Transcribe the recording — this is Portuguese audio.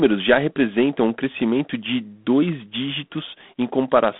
números já representam um crescimento de dois dígitos em comparação